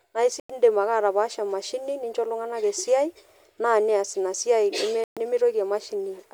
naa iindim ake atapaasha enmashini nincho iltung'anak esiai naa neas ina siai nemeitoki emashini